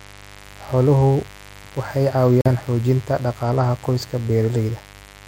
Xooluhu waxay caawiyaan xoojinta dhaqaalaha qoysaska beeralayda ah.